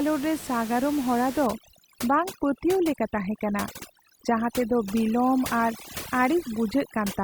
ᱨᱮ ᱥᱟᱜᱟᱲᱚᱢ ᱦᱚᱨᱟ ᱫᱚ ᱵᱟᱝ ᱯᱟᱹᱛᱭᱟᱹᱜ ᱞᱮᱠᱟ ᱛᱟᱦᱮᱸᱠᱟᱱᱟ, ᱡᱟᱦᱟᱸᱛᱮ ᱫᱚ ᱵᱤᱞᱚᱢ ᱟᱨ ᱟᱹᱲᱤᱥ ᱵᱩᱡᱷᱟᱹᱜ ᱠᱟᱱ